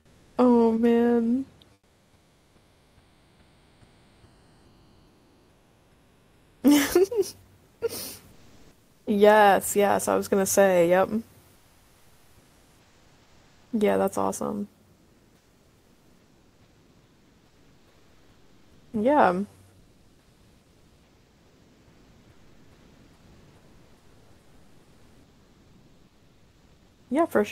Oh man. yes, yes. I was going to say, yep. Yeah, that's awesome. Yeah. Yeah, for